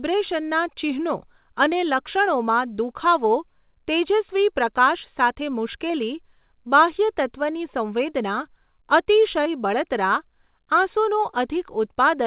એબ્રેશનના ચિહ્નો અને લક્ષણોમાં દુખાવો, તેજસ્વી પ્રકાશ સાથે મુશ્કેલી, બાહ્ય તત્ત્વની સંવેદના, અતિશય બળતરા, આંસુનું અધિક ઉત્પાદન